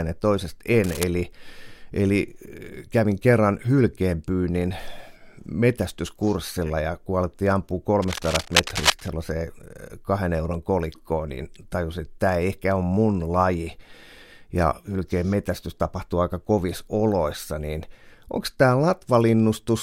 ja toisesta en. Eli, eli äh, kävin kerran hylkeenpyynnin metästyskurssilla ja kun alettiin ampua 300 metristä sellaiseen äh, kahden euron kolikkoon, niin tajusin, että tämä ei ehkä ole mun laji ja hylkeen metästys tapahtuu aika kovis oloissa, niin onko tämä latvalinnustus